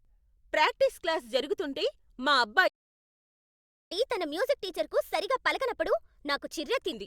Practice class జరుగుతుంటే మా అబ్బాయి తన మ్యూజిక్ టీచర్కు సరిగా పలకనప్పుడు నాకు చిర్రెత్తింది.